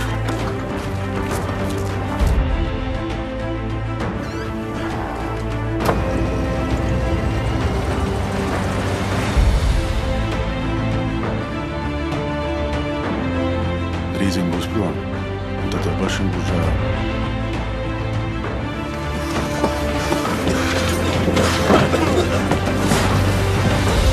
Krizin Bosporu, întotdeași în Bujara.